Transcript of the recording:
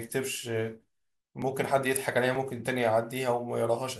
يكتبش ممكن حد يضحك عليها ممكن التاني يعديها وما يقراهاش